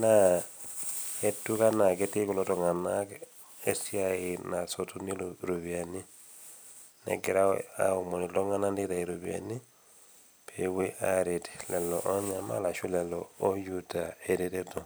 naa etiu anaa ketii kulo tung'ana esiai nasotuni iropiani, egirai aomonu iltung'ana meitayi iropiani pee epuoi aitayu iropiani peepuo aret lelo tung'ana oonyamal ashu lelo lelo oyieta eretoto.